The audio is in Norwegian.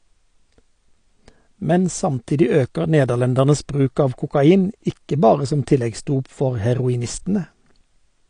Men samtidig øker nederlendernes bruk av kokain, ikke bare som tilleggsdop for heroinistene.